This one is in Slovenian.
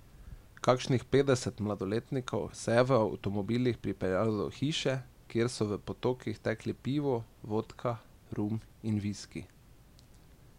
Kakšnih petdeset mladoletnikov se je v avtomobilih pripeljalo do hiše, kjer so v potokih tekli pivo, vodka, rum in viski.